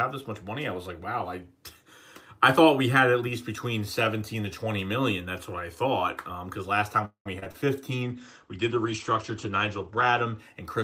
have this much money? I was like, wow, I. I thought we had at least between 17 to 20 million. That's what I thought. Because um, last time we had 15, we did the restructure to Nigel Bradham and Chris